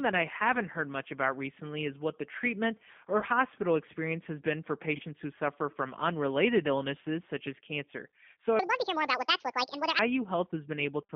that I haven't heard much about recently is what the treatment or hospital experience has been for patients who suffer from unrelated illnesses such as cancer. So I would love to hear more about what that's looked like and whether IU Health has been able to